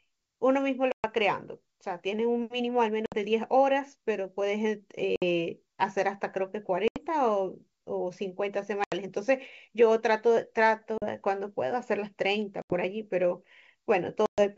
uno mismo lo va creando. O sea, tienes un mínimo al menos de 10 horas, pero puedes eh, eh, hacer hasta creo que 40 o, o 50 semanales. Entonces, yo trato, trato eh, cuando puedo hacer las 30 por allí, pero bueno, todo